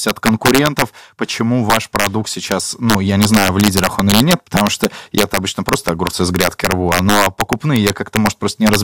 от конкурентов, почему ваш продукт сейчас, ну, я не знаю, в лидерах он или нет, потому что я-то обычно просто огурцы с грядки рву, а, ну, а покупные я как-то, может, просто не